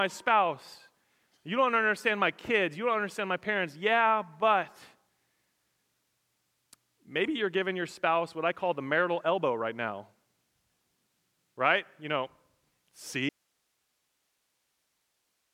my spouse. You don't understand my kids. You don't understand my parents. Yeah, but maybe you're giving your spouse what I call the marital elbow right now right? You know, see,